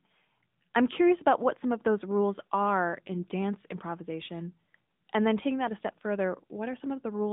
I'm curious about what some of those rules are in dance improvisation. And then taking that a step further, what are some of the rules